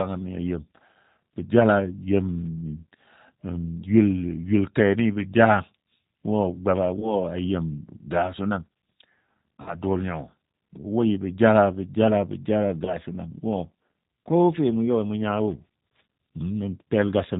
kangəni a yul yul kɛni bə ja wo ga wo a yem gasu nan a dʊl nyo wo bə jala bə jala bə jala gasu nan wo ko fe mu yɔi mu nya wo nən telgasin